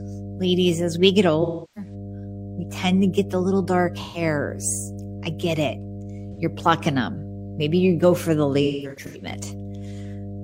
Ladies, as we get older, we tend to get the little dark hairs. I get it you're plucking them. Maybe you go for the laser treatment,